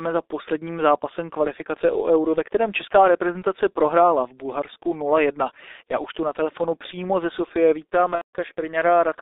za posledním zápasem kvalifikace o euro, ve kterém česká reprezentace prohrála v Bulharsku 0-1. Já už tu na telefonu přímo ze Sofie vítám Radka Špriňara. Radku,